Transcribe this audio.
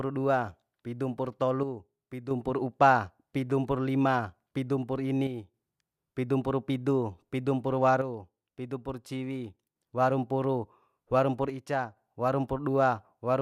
mpur dua pidu mpur tolu pidu mpur upa pidu mpur lima pidu mpur ini pidu mpur pidu pidu mpur waru pidu mpur ciwi waru mpuru waru mpur ica waru mpur dua waru